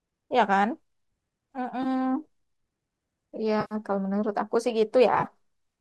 ya kan? Mm-mm. Ya, kalau menurut aku sih gitu ya.